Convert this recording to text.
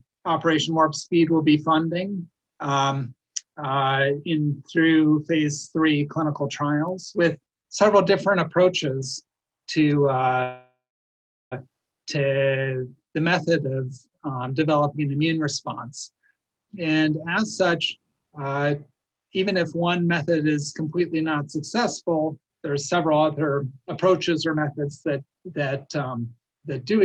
Operation Warp Speed will be funding. Um, uh, in through phase three clinical trials with several different approaches to uh, to the method of um, developing an immune response. And as such, uh, even if one method is completely not successful, there are several other approaches or methods that that um, that do